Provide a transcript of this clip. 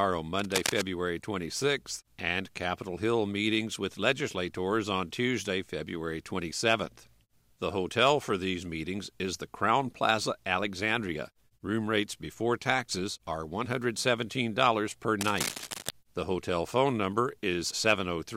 on Monday, February 26th, and Capitol Hill meetings with legislators on Tuesday, February 27th. The hotel for these meetings is the Crowne Plaza Alexandria. Room rates before taxes are $117 per night. The hotel phone number is 703